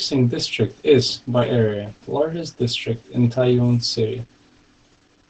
Fuxing District is, by area, the largest district in Taoyuan City.